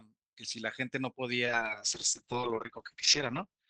que si la gente no podía hacerse todo lo rico que quisiera, ¿no?